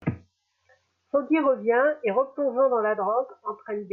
Fögi revient et, replongeant dans la drogue, entraîne